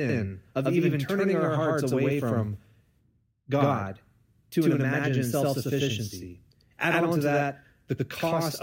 sin of even turning our hearts away from God to an imagined self sufficiency Add on to that the cost